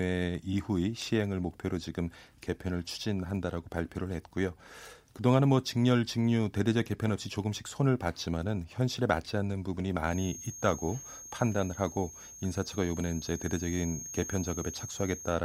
이후에 이후의 시행을 목표로 지금 개편을 추진한다라고 발표를 했고요. 그동안은 뭐 직렬, 직류, 대대제 개편 없이 조금씩 손을 봤지만은 현실에 맞지 않는 부분이 많이 있다고 판단을 하고 인사처가 이번에 이제 대대적인 개편 작업에 착수하겠다라는